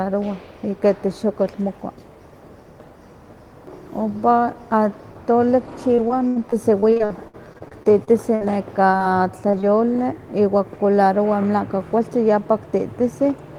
ika texokotl mokua. Ompa atole kichiwa non tesiwiyoh, kititisi neka tlayoli iwa kolarowah naka kualtzi ya ompa kititisih,